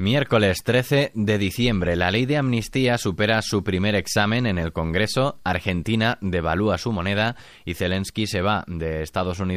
Miércoles 13 de diciembre, la ley de amnistía supera su primer examen en el Congreso, Argentina devalúa su moneda y Zelensky se va de Estados Unidos